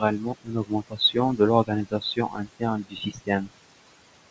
généralement une augmentation de l'organisation interne du système.